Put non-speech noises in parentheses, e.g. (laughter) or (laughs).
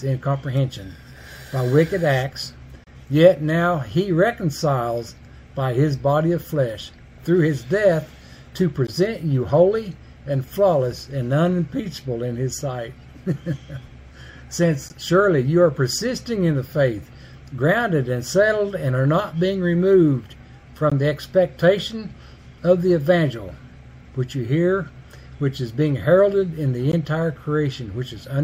in comprehension by wicked acts, yet now he reconciles by his body of flesh through his death to present you holy and flawless and unimpeachable in his sight. (laughs) Since surely you are persisting in the faith, grounded and settled, and are not being removed from the expectation of the evangel which you hear, which is being heralded in the entire creation, which is under